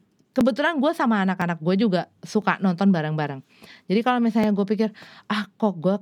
kebetulan gue sama anak-anak gue juga suka nonton bareng-bareng. Jadi kalau misalnya gue pikir ah kok gue